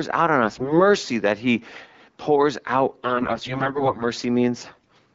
out on us, mercy that he pours out on us. You remember what mercy means?